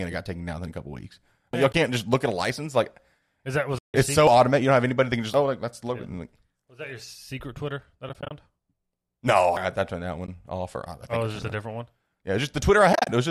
and it got taken down within a couple weeks. mean, y'all can't just look at a license like is that was your it's secret? so automated. You don't have anybody that can just oh like that's loaded. Yeah. Like, was that your secret Twitter that I found? No, I got that turned that one off. Or I think oh, it was just a different one. Yeah, just the Twitter I had. It was